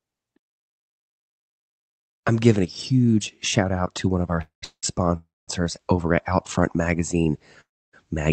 I'm giving a huge shout out to one of our sponsors over at Outfront Magazine, Maggie